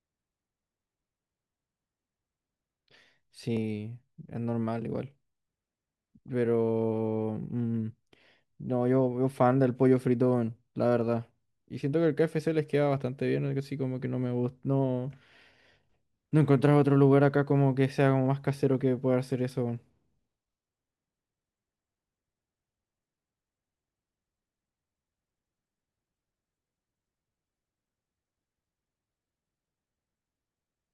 Sí, es normal igual. Pero mm, no, yo, yo fan del pollo fritón, la verdad. Y siento que el KFC les queda bastante bien, así como que no me gusta. No, no encontrar otro lugar acá como que sea como más casero que pueda hacer eso. weón.